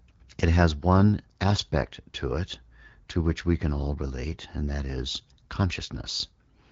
It has one aspect to it to which we can all relate, and that is consciousness.